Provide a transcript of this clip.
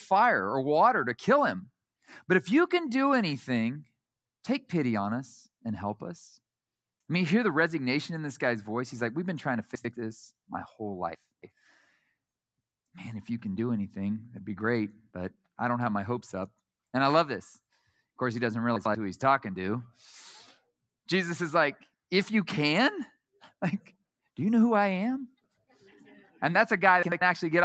fire or water to kill him. But if you can do anything, take pity on us and help us. I mean, hear the resignation in this guy's voice. He's like, We've been trying to fix this my whole life. Man, if you can do anything, that'd be great, but I don't have my hopes up. And I love this. Of course, he doesn't realize who he's talking to. Jesus is like, If you can, like, do you know who I am? And that's a guy that can actually get